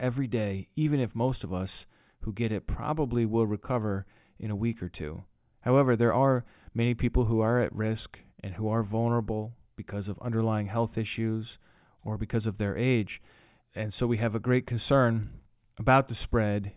every day, even if most of us who get it probably will recover in a week or two. However, there are many people who are at risk and who are vulnerable because of underlying health issues or because of their age. And so we have a great concern about the spread